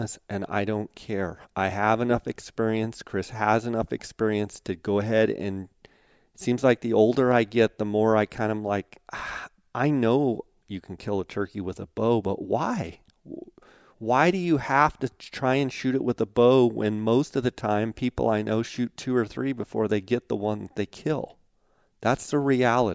this, and I don't care. I have enough experience. Chris has enough experience to go ahead and. It seems like the older I get, the more I kind of like, ah, I know you can kill a turkey with a bow, but why? Why do you have to try and shoot it with a bow when most of the time people I know shoot two or three before they get the one that they kill? That's the reality.